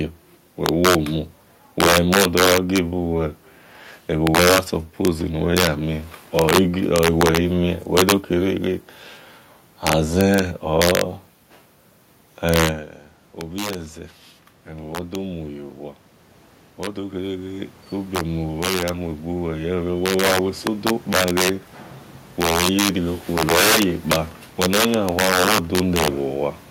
uwe wo mu, uwe gha mu odo-gha give uwe ebo mhann suppose nu-we yamien uwe dokene-ghe azen or obhie eze oha-uwe do muyo-wa, wi dokene ghe problem uwe uwe ghi ya muegbu we ye uwe gha we so dokpa uwi-ye rio kho eyan kpa uwe noyan owa